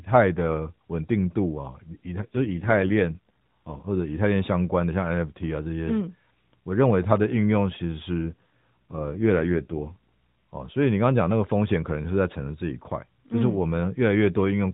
太的稳定度啊，以太就是以太链啊，或者以太链相关的像 NFT 啊这些，我认为它的应用其实是呃越来越多哦，所以你刚刚讲那个风险可能是在承认这一块，就是我们越来越多应用